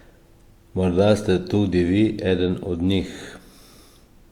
Morda ste tudi vi eden od njih?